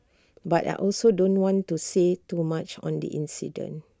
but I also don't want to say too much on the incident